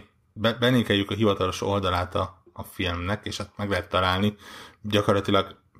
be, benékeljük a hivatalos oldalát a, a filmnek, és hát meg lehet találni gyakorlatilag